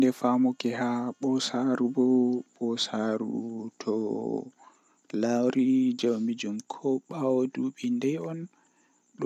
mo o wallina hakkilo maako kuugal na bedon heba dum be law ngamman o deita o wallina hakkilo maako be hakkilo o waran o heba kuugal bako o heba manbo to odon mari ceede sedda haa juude maako ndikka ofudda wailitukki ofudda sana'a ofudda wadugo be hakkilo hakkilo